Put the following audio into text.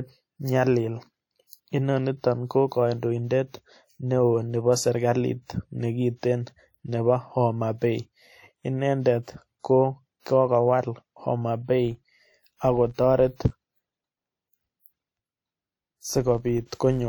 nenyalil inoniton ko kondoidet neo nebo sirkalit nekiten nebo Oma bei inendet ko kokowal oma bei ak kotoret sikopit konyorji